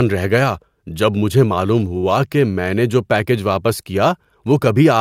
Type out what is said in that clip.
رہ گیا جب مجھے معلوم ہوا کہ میں نے جو پیکیج واپس کیا وہ کبھی آپ